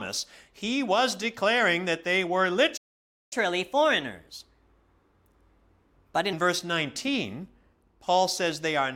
he was declaring that they were literally foreigners. But in verse 19, Paul says they are